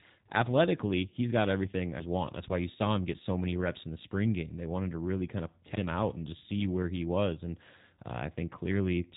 athletically, he's got everything I want. That's why you saw him get so many reps in the spring game. They wanted to really kind of test him out and just see where he was. And uh, I think clearly, just